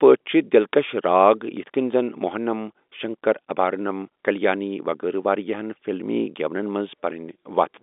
پٲٹھۍ چھِ دِلکَش راگ یتھ کٔنۍ زَن موہنَم، شنکرابھارنم، کلیانی، وغیرہ واریاہَن فلمی گٮ۪ونَن منٛز پنٕنۍ وتھ